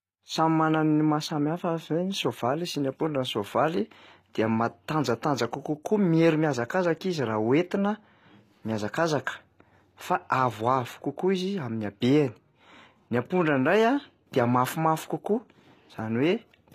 Samy manana ny mahasamy hafa soavaly sy ny ampondra. Ny soavaly dia matanjatanjaka kokoa miery miazakazaka raha hoentina miazakazaka fa avoavo kokoa izy amin'ny habeany, ny ampondra indray a dia mafimafy kokoa zany hoe